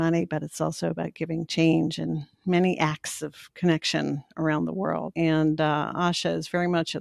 money, but it's also about giving change and many acts of connection around the world. And uh, Asha is very much at